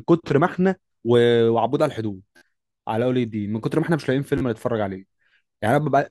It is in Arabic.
كتر ما احنا و- وعبود على الحدود على ولي الدين من كتر ما احنا مش لاقيين فيلم نتفرج عليه يعني انا ببقى